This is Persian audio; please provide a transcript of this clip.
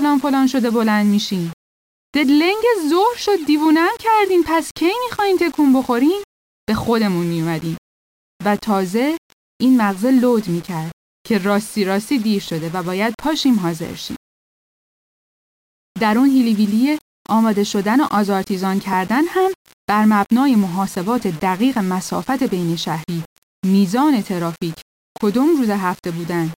فلان فلان شده بلند میشین دلنگ ظهر شد دیوونم کردین پس کی میخواین تکون بخورین به خودمون میومدیم و تازه این مغزه لود میکرد که راستی راستی دیر شده و باید پاشیم حاضر شیم. در اون هیلیویلی آماده شدن و آزارتیزان کردن هم بر مبنای محاسبات دقیق مسافت بین شهری، میزان ترافیک، کدوم روز هفته بودن،